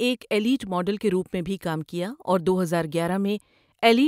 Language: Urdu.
اک ایلیٹ ماڈل کے روپ میں بھی کام کیا اور دو ہزار گیارہ میں ایلیٹ